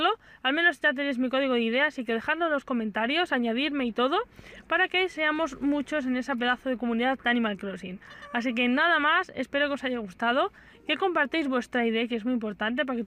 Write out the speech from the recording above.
Al menos ya tenéis mi código de ideas y que dejadlo en los comentarios, añadirme y todo, para que seamos muchos en esa pedazo de comunidad de Animal Crossing. Así que nada más, espero que os haya gustado, que compartáis vuestra idea, que es muy importante para que